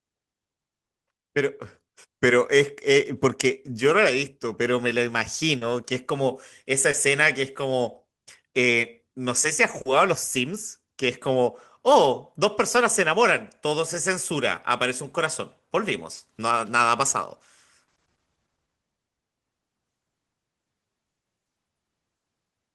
Pero, Pero es eh, porque yo no la he visto, pero me lo imagino, que es como esa escena que es como, eh, no sé si has jugado a los Sims, que es como, oh, dos personas se enamoran, todo se censura, aparece un corazón, volvimos, no- nada ha pasado.